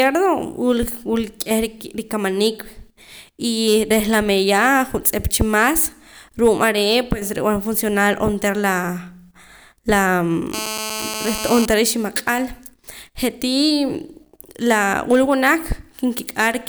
wul wula k'eh rikamaniik y reh la meeya juntz'ep cha maas ru'uum are' pues rib'an funcionar onteera laa la reh to'oom iximak'al je'tii laa wula wunaq nkik'ar